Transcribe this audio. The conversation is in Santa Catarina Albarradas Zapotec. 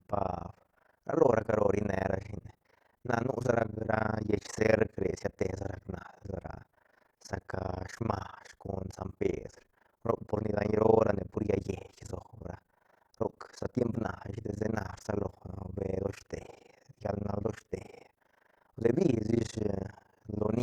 paab ra lo ra caro rine rashine na nu sa ra lleich serc re siatesa rac nal ra sa ca smash con san pedr roc por ni daiñ roo rane pur llaä lleit sob ra roc sa tiemp na ish desde na rsalo bee doshte llal nal doshte debis ish loni